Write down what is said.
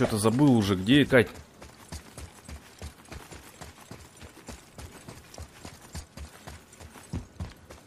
что-то забыл уже. Где искать?